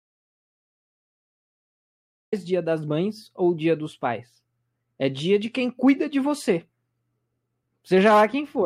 mais dia das mães ou dia dos pais. É dia de quem cuida de você, seja lá quem for.